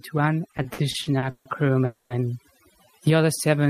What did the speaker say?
one additional crewman; the other seven